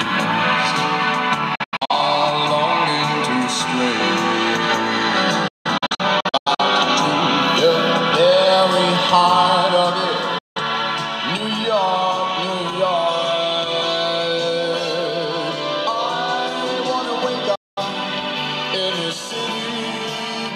New York.